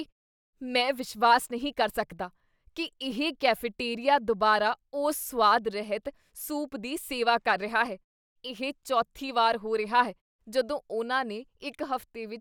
, ਮੈਂ ਵਿਸ਼ਵਾਸ ਨਹੀਂ ਕਰ ਸਕਦਾ ਕੀ ਇਹ ਕੈਫੇਟੇਰੀਆ ਦੁਬਾਰਾ ਉਸ ਸੁਆਦ ਰਹਿਤ ਸੂਪ ਦੀ ਸੇਵਾ ਕਰ ਰਿਹਾ ਹੈ। ਇਹ ਚੌਥੀ ਵਾਰ ਹੋ ਰਿਹਾ ਹੈ ਜਦੋਂ ਉਨ੍ਹਾਂ ਨੇ ਇੱਕ ਹਫ਼ਤੇ ਵਿੱਚ